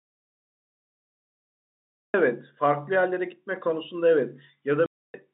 evet. Farklı yerlere gitme konusunda evet. Ya da böyle